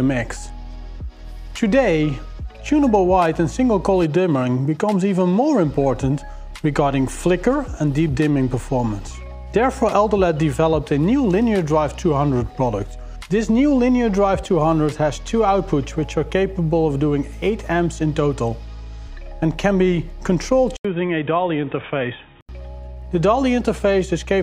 DMX. Today, tunable white and single color dimming becomes even more important regarding flicker and deep dimming performance. Therefore Eldoled developed a new LINEARdrive 200 product. This new LINEARdrive 200 has two outputs which are capable of doing 8 amps in total and can be controlled using a DALI interface. The DALI interface is